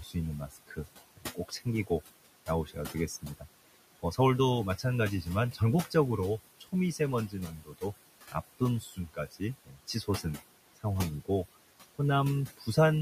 수 있는 마스크 예, 꼭 챙기고 나오셔야 되겠습니다. 뭐 서울도 마찬가지지만 전국적으로 초미세먼지 농도도 나쁨 수준까지 예, 치솟은 상황이고 호남 부산